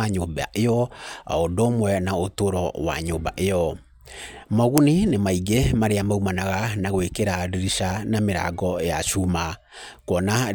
nyũmba ĩyo, o ũndũ ũmwe na ũtũro wa nyũmba ĩo. Moguni nĩ maingĩ marĩa mumanaga na gwĩkĩra ndirica na mĩrango ya cuma, kuona